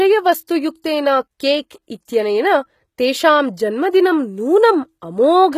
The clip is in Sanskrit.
विषयवस्तुयुक्तेन केक् इत्यनेन तेषां जन्मदिनं नूनं अमोघं